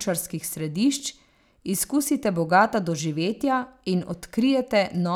smučarskih središč, izkusite bogata doživetja in odkrijete